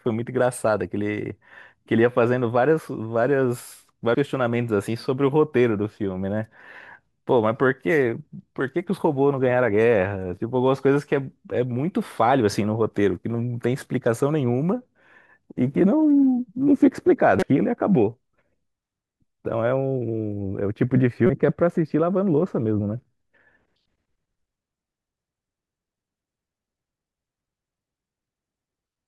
foi muito engraçada, que ele, que ele ia fazendo várias, várias, vários questionamentos assim sobre o roteiro do filme, né? Pô, mas por que, por que que os robôs não ganharam a guerra? Tipo, algumas coisas que é, é muito falho assim no roteiro, que não tem explicação nenhuma e que não, não fica explicado. aquilo e acabou. Então é um, é o tipo de filme que é pra assistir lavando louça mesmo, né?